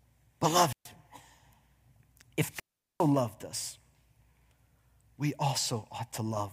Beloved, if loved us, we also ought to love